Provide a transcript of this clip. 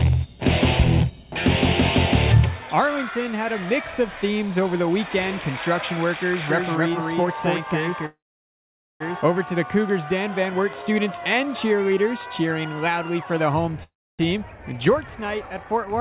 Arlington had a mix of themes over the weekend construction workers, referees, sports anchors. Over to the Cougars Dan Van Wert students and cheerleaders cheering loudly for the home team. Jorts night at Fort